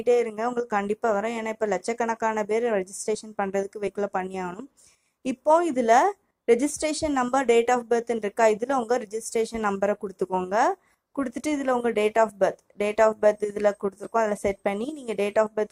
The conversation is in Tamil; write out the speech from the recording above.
இருங்க உங்களுக்கு கண்டிப்பாக வரும் ஏன்னா இப்போ லட்சக்கணக்கான பேர் ரெஜிஸ்ட்ரேஷன் பண்ணுறதுக்கு மணிக்குள்ளே பண்ணி ஆகணும் இப்போ இதில் ரெஜிஸ்ட்ரேஷன் நம்பர் டேட் ஆஃப் பர்த்னு இருக்கா இதில் உங்கள் ரெஜிஸ்ட்ரேஷன் நம்பரை கொடுத்துக்கோங்க கொடுத்துட்டு இதில் உங்கள் date of birth date of birth இதில் கொடுத்துருக்கோம் அதில் செட் பண்ணி நீங்கள் டேட் ஆஃப் பர்த்